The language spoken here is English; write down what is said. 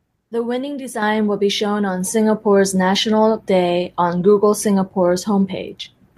The winning design will be shown on Singapore's National Day on Google Singapore's homepage.